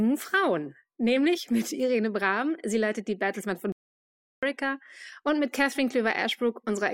Frauen. Nämlich mit Irene Brahm, sie leitet die Bertelsmann Foundation America, und mit Catherine Klüver-Ashbrook, unserer